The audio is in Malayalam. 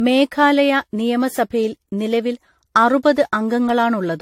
മേഘാലയ നിയമസഭയിൽ നിലവിൽ അറുപത് അംഗങ്ങളാണുള്ളത്.